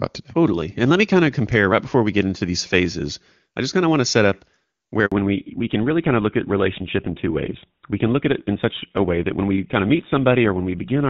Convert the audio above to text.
about today. Totally. And let me kind of compare right before we get into these phases. I just kind of want to set up where when we we can really kind of look at relationship in two ways. We can look at it in such a way that when we kind of meet somebody or when we begin our